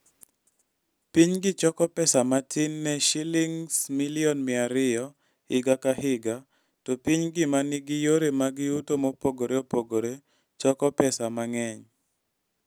Pinygi choko pesa matin ne Sh200 million higa ka higa, to pinygi ma nigi yore mag yuto mopogore opogore choko pesa mang'eny.